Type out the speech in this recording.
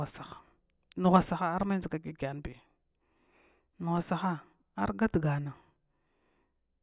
ungwassaha arme dʒga gyanbi, ungwasaha ar gatgana